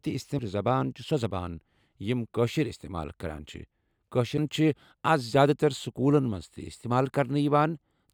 تہِ اِستعمال زَبان چھِ سۄ زَبان یِم کٲشِر اِستعمال کران چھِ کٲشِر زَبان چھِ آز زیادٕ تر سکوٗلن منٛز تہِ اِستعمال کرنہٕ یِوان